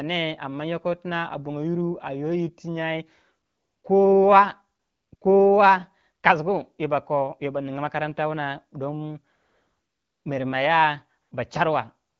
ne amma yokoyitina a yo yir ti nyai kowa kowa kasgu yo bako a kasgu ba ninga makaranta don merma ya ba charwa.